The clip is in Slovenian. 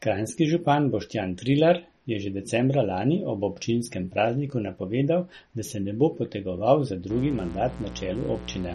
Kranjski župan Boštjan Trilar je že decembra lani ob občinskem prazniku napovedal, da se ne bo potegoval za drugi mandat na čelu občine.